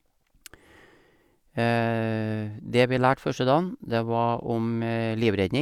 Det vi lærte første dagen, det var om livredning.